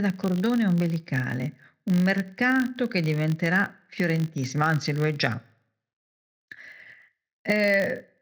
da cordone ombelicale, un mercato che diventerà fiorentissimo, anzi lo è già. Eh,